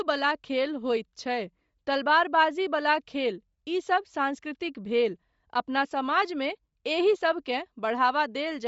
बला खेल होइत छै, तलवारबाजी बला खेल, ईसब सांस्कृतिक भेल, अपना समाजमे एहीसबकेँ बढ़ावा देल